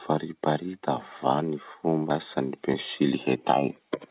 fariparita va gny fomba fiasan'ny pensily hitay?